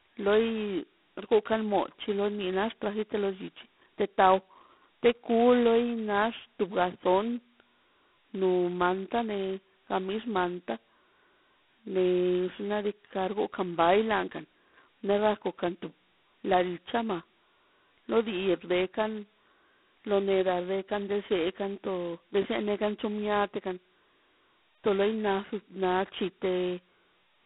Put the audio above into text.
Ḻoi rgukan moch loi moninaxch trajiste lollich te taw te kuloy naxch to razon no manta ne naꞌ mixmanta nex na diikaꞌ xgug ka mbayḻakan nexra gokan to ḻa li chamma ḻoo dii berkan lo neda re kan de lleekaꞌ to de lleekan to mia tllomiat kan to lo iṉa jik naꞌ chite